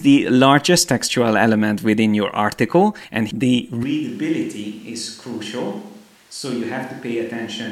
the largest textual element within your article, and the readability is crucial. So you have to pay attention